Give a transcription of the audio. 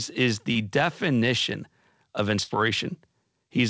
is the definition of inspiration. He's